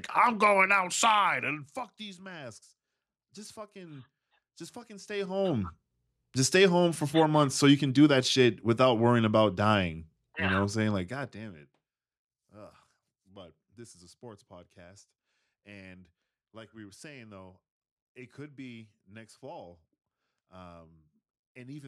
I'm going outside and fuck these masks. Just fucking just fucking stay home. Just stay home for 4 months so you can do that shit without worrying about dying. You know what I'm saying? Like god damn it. Ugh. But this is a sports podcast and like we were saying though, it could be next fall um, and even